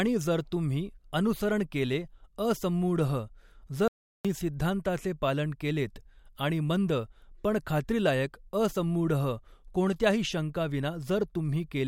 आणि जर तुम्ही अनुसरण केले असम्मूढः जर तुम्ही सिद्धांताचे पालन केलेत आणि मंद पण खात्रीलायक असम्मूढः कोणत्याही शंका विना जर तुम्ही केले.